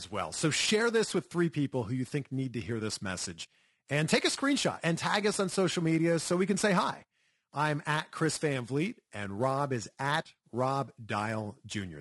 well. So share this with three people who you think need to hear this message and take a screenshot and tag us on social media so we can say hi. I'm at Chris Van Vliet, and Rob is at Rob Dial Jr.